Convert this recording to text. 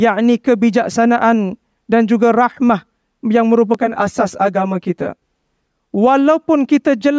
yakni kebijaksanaan dan juga rahmah yang merupakan asas agama kita walaupun kita jelas